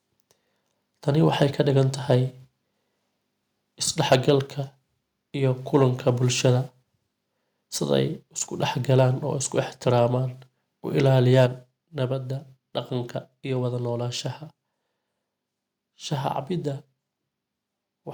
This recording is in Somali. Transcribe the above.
Tani waxay kadigantahy is daxgalka iyo kulanka bulshada siday isku daxgalaan oo isku ixtiramaan u ilaaliyaan nabada dhaqanka iyo wada nolashaha. Shax cabida